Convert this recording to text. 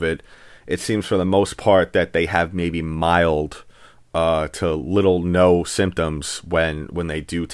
it seems for the most part that they have maybe mild uh, to little no symptoms when when they do